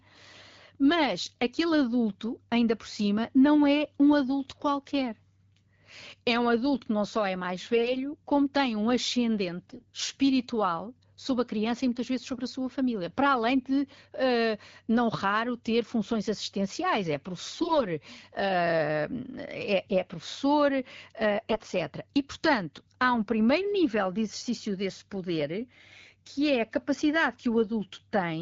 mas aquele adulto, ainda por cima, não é um adulto qualquer. É um adulto que não só é mais velho, como tem um ascendente espiritual sobre a criança e muitas vezes sobre a sua família. Para além de, uh, não raro, ter funções assistenciais, é professor, uh, é, é, professor, uh, eh, etc. E, portanto, há um primeiro nível de exercício desse poder, que é a capacidade que o adulto tem